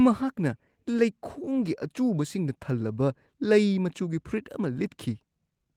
ꯃꯍꯥꯛꯅ ꯂꯩꯈꯣꯝꯒꯤ ꯑꯆꯨꯕꯁꯤꯡꯅ ꯊꯜꯂꯕ ꯂꯩ ꯃꯆꯨꯒꯤ ꯐꯨꯔꯤꯠ ꯑꯃ ꯂꯤꯠꯈꯤ꯫